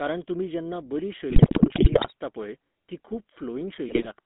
कारण तुमी जेन्ना बरी शैली तुमची जी आसता पळय, ती खूब फ्लोइंग शैली लागता